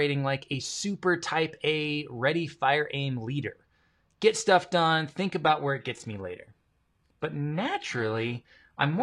like a super type A, ready, fire, aim leader. Get stuff done, think about where it gets me later. But naturally, I'm more